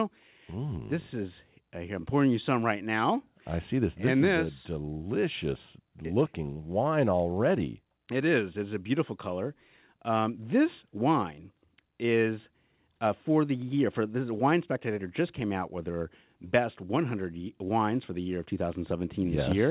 Mm. This is uh, I'm pouring you some right now. I see this. This, and this is a delicious looking it, wine already. It is. It is a beautiful color. Um, this wine is uh, for the year. For this wine spectator just came out with her best 100 wines for the year of 2017 this yes. year.